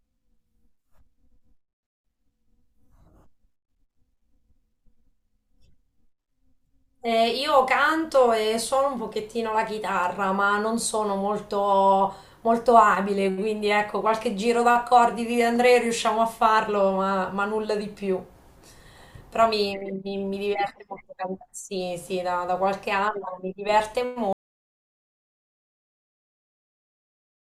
Eh, io canto e suono un pochettino la chitarra, ma non sono molto, molto abile, quindi ecco, qualche giro d'accordi di Andrea riusciamo a farlo, ma, ma nulla di più. Però mi, mi- mi diverte molto cantare, sì, sì, da, da qualche anno mi diverte